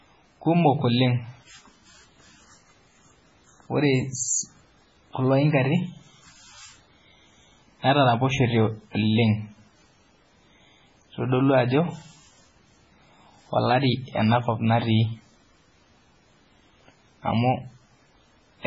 kumok oleng ore kulo ingati netaraposhete oleng itadolu ajo olaribenakop natii amu